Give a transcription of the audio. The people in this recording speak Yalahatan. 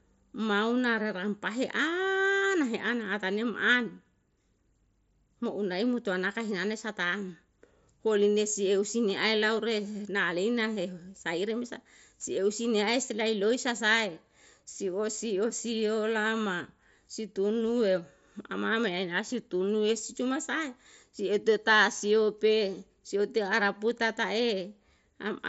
mauna re rampa he ana he ana ata ne m'an mo unai mutu anaka hinane sa ta'm holine si eu si ni'ae lau re na lei na he saire me sa si eu si niae silai loisa sae si osi si olama si tunue ama me en a si tunuesi cuma sae si etue tasio pe si otue araputa ta'e am